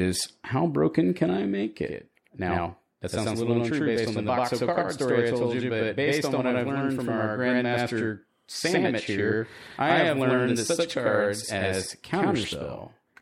is how broken can I make it? Now, that sounds a little untrue based on the Boxo card story I told you, but based on what I've learned from our Grandmaster Sammich here, I have learned that such cards as Counterspell,